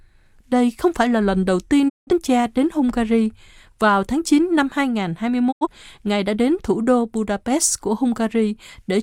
Đây không phải là lần đầu tiên Thánh Cha đến Hungary. Vào tháng 9 năm 2021, Ngài đã đến thủ đô Budapest của Hungary để